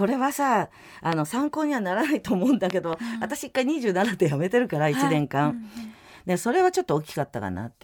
れはさあの参考にはならないと思うんだけど、うん、私一回27でやめてるから1年間、はいうん、でそれはちょっと大きかったかなって